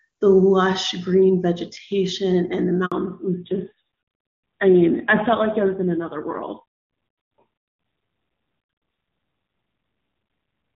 the lush green vegetation and the mountains was just I mean, I felt like I was in another world.